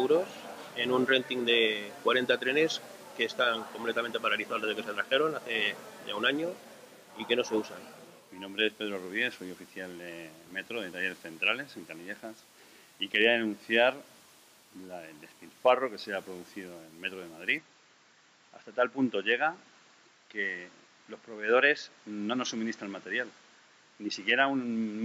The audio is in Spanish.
euros en un renting de 40 trenes que están completamente paralizados desde que se trajeron hace ya un año y que no se usan. Mi nombre es Pedro Rubíes, soy oficial de Metro de Talleres Centrales en Canillejas y quería denunciar el despilfarro que se ha producido en Metro de Madrid. Hasta tal punto llega que los proveedores no nos suministran material, ni siquiera un